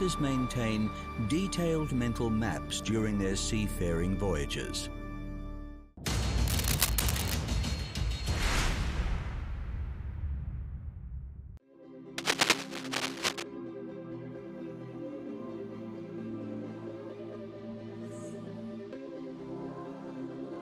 maintain detailed mental maps during their seafaring voyages.